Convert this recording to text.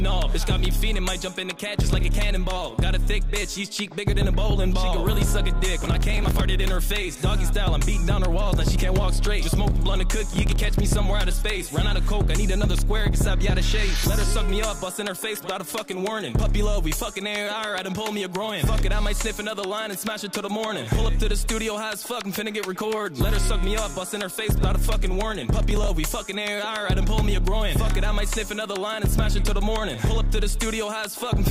fentanyl. Bitch got me feeding, might jump in the cat just like a cannonball. Got a thick bitch, she's cheek bigger than a bowling ball. She could really suck a dick. When I came, I farted in her face. Doggy style, I'm beating down her walls, now she can't walk straight. Just smoke blunt and cookie, you can catch me somewhere out of space. Run out of coke, I need another square, cause I be out of shape. Let her suck me up, bust in her face without a fucking warning. Puppy love, we fucking air hour, I done pull me a groin. Fuck it, I might sniff another line and smash it till the morning. Pull up to the studio high as fuck, I'm finna get record. Let her suck me up, bust in her face without a fucking warning. Puppy love, we fucking air hour, I done pull me a groin. Fuck it, I might sniff another line and smash it till the morning. Pull up to the studio high as fuck, I'm